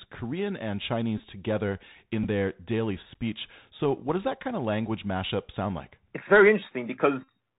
Korean and Chinese together in their daily speech. So, what does that kind of language mashup sound like? It's very interesting because,